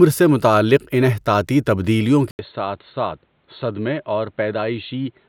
سے متعلق انحطاطی تبدیلیوں کے ساتھ ساتھ صدمے اور پیدائشی